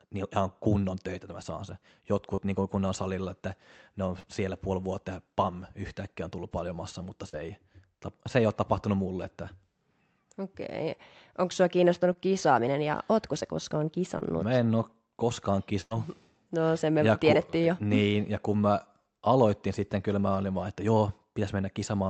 niin ihan kunnon töitä, että mä saan se. Jotkut, niin kun on salilla, että ne on siellä puoli vuotta ja pam, yhtäkkiä on tullut paljon massaa, mutta se ei, se ei ole tapahtunut mulle. Että... Okei. Okay. Onko sua kiinnostanut kisaaminen ja ootko se koskaan kisannut? Mä en ole koskaan kisannut. No sen me ja tiedettiin kun, jo. Niin, ja kun mä aloittiin sitten, kyllä mä olin vaan, että joo, pitäisi mennä kisamaan,